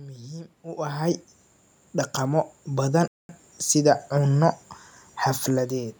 muhiim u yahay dhaqamo badan sida cunno xafladeed.